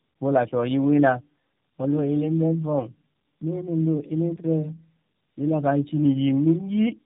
wula shoo yi wina moon loo ili ɓeen vong mi min loo ilin vee yelka shinin nyim nin yii,